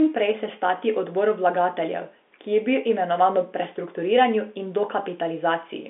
prej sestati odbor vlagateljev, ki je bil imenovan ob prestrukturiranju in dokapitalizaciji.